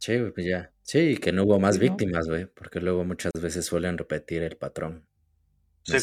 Sí, pues ya. Sí, y que no hubo más víctimas, güey, porque luego muchas veces suelen repetir el patrón. se